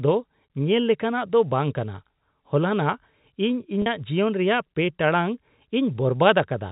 ᱫᱚ ᱧᱮᱞ ᱞᱮᱠᱟᱱᱟᱜ ᱫᱚ ᱵᱟᱝ ᱠᱟᱱᱟ ᱾ ᱦᱚᱞᱟᱱᱚᱜ ᱤᱧ ᱤᱧᱟᱹᱜ ᱡᱤᱭᱚᱱ ᱨᱮᱱᱟᱜ ᱓ ᱴᱟᱲᱟᱝᱼᱤᱧ ᱵᱚᱨᱵᱟᱫ ᱟᱠᱟᱫᱟ